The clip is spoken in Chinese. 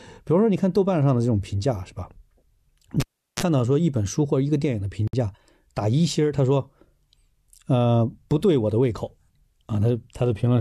比如说，你看豆瓣上的这种评价，是吧？你看到说一本书或者一个电影的评价。打一星儿，他说，呃，不对我的胃口，啊，他他的评论